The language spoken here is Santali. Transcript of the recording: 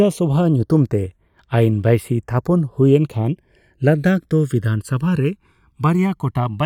ᱥᱚᱵᱷᱟ ᱧᱩᱛᱩᱢᱛᱮ ᱟᱹᱭᱤᱱ ᱵᱟᱹᱭᱥᱤ ᱛᱷᱟᱯᱚᱱ ᱦᱩᱭᱮᱱ ᱠᱷᱟᱱ, ᱞᱟᱫᱟᱠᱷ ᱫᱚ ᱵᱤᱫᱷᱟᱱᱥᱚᱵᱷᱟ ᱨᱮ ᱵᱟᱨᱭᱟ ᱠᱚᱴᱟᱵ